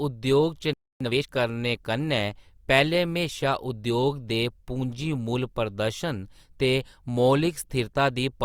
उद्योग च नवेश करने कन्नै पैह्‌‌‌लें म्हेशा उद्योग दे पूंजी मुल्ल प्रदर्शन ते मौलिक स्थिरता दी